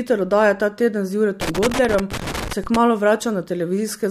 voditelj oddaje Ta teden z Juretom Godlerjem, se kmalu vrača na televizijske